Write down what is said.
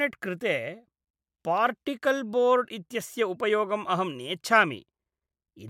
कृते पार्टिकल्बोर्ड् इत्यस्य उपयोगम् अहं नेच्छामि,